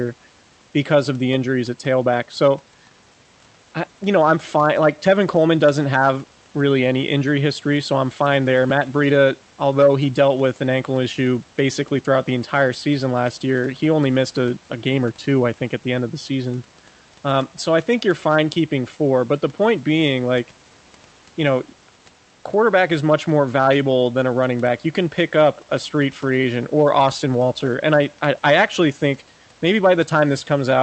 year because of the injuries at tailback. So, I, you know, I'm fine. Like Tevin Coleman doesn't have really any injury history, so I'm fine there. Matt Breida although he dealt with an ankle issue basically throughout the entire season last year. He only missed a, a game or two, I think, at the end of the season. Um, so I think you're fine keeping four. But the point being, like, you know, quarterback is much more valuable than a running back. You can pick up a street free agent or Austin Walter. And I, I, I actually think maybe by the time this comes out,